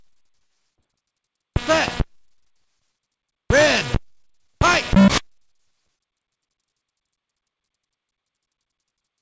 Hi.